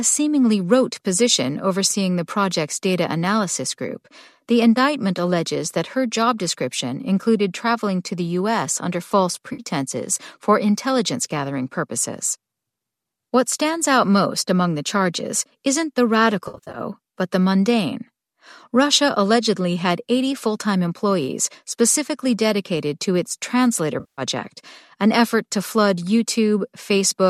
seemingly rote position overseeing the project's data analysis group, the indictment alleges that her job description included traveling to the U.S. under false pretenses for intelligence gathering purposes. What stands out most among the charges isn't the radical, though, but the mundane. Russia allegedly had 80 full time employees specifically dedicated to its translator project, an effort to flood YouTube, Facebook,